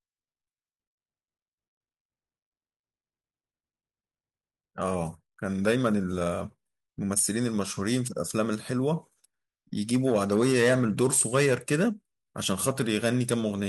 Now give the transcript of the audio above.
اه كان دايما الممثلين المشهورين في الافلام الحلوه يجيبوا عدويه يعمل دور صغير كده عشان خاطر يغني كام اغنيه